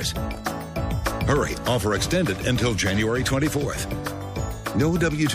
$1,000. Hurry, offer extended until January 24th. No W-2